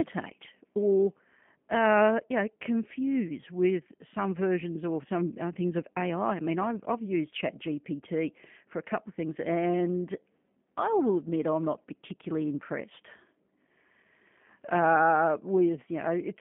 imitate or uh, you know, confuse with some versions or some uh, things of AI. I mean, I've, I've used ChatGPT for a couple of things, and I will admit I'm not particularly impressed uh, with, you know, it's